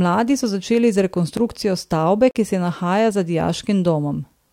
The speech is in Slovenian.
Spomladi so začeli z rekonstrukcijo stavbe, ki se nahaja za dijaškim domom.